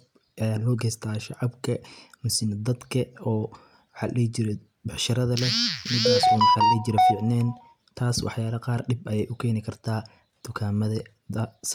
Aya loogeeystah shacabka mini dadka oo maxaladhe jiray beecsharada leeh kuwasi maxaladhe jiray ficnen taasi waxyara Qaar deeb Aya u geeni kartah tuugametha